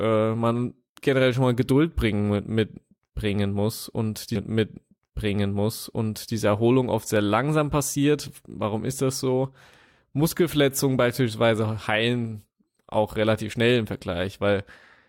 äh, man generell schon mal Geduld bringen mit, mitbringen muss und diese Erholung oft sehr langsam passiert. Warum ist das so? Muskelverletzungen beispielsweise heilen auch relativ schnell im Vergleich, weil